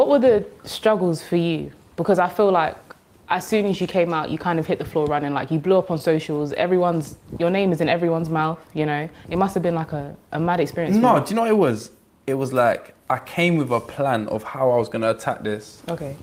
were the struggles for you? because I feel like as soon as you came out, you kind of hit the floor running. Like you blew up on socials. Everyone's your name is in everyone's mouth. You know, it must have been like a, a mad experience. No, do you know what it was? It was like I came with a plan of how I was gonna attack this. Okay.